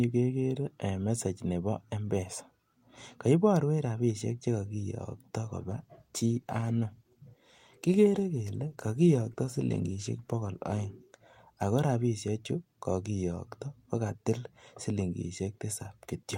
yu kegere message nebo M-PESA, koiboruech rabisiek chekokiyokto kobaa chi anum, kigere kele kokiyokto silingisiek bogol oeng ako rabisiechu kokiyokto kokatil silingisiek tisab kityok,